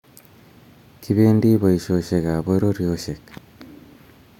Kipendi boishoshek ab pororieshek